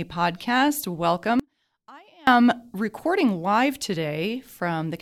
podcast. Welcome. am recording live today from the